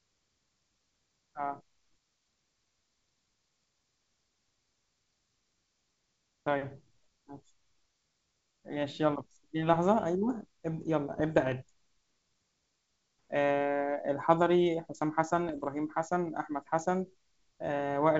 اه طيب ماشي ماشي، يلا بس اديني لحظة ايوه اب... يلا ابدأ عد آه الحضري حسام حسن ابراهيم حسن احمد حسن آه، وائل